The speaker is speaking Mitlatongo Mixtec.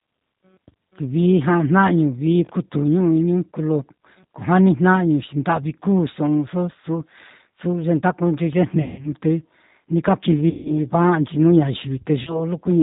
Vii ja'a jna'añu, vii kutuñu ɨ́ɨ́n ɨ́ɨ́nñu, kú lo kuu janijna'añu xi nda'vi kuuso su'u ye nda kuunchi ye jne'nu te ni kii va'anchi ñuñayivi, te lo kuuñu